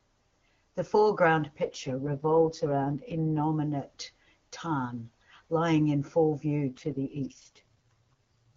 The foreground picture revolves around Innominate Tarn, lying in full view to the east.